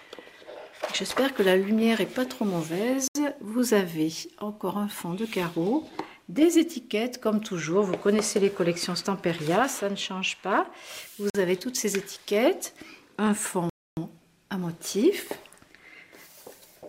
J'espère que la lumière est pas trop mauvaise. Vous avez encore un fond de carreaux des étiquettes, comme toujours, vous connaissez les collections Stamperia, ça ne change pas. Vous avez toutes ces étiquettes, un fond à motif,